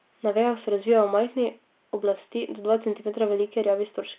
Na vejah se razvijejo majhni, oblasti, do dva centimetra veliki rjavi storžki.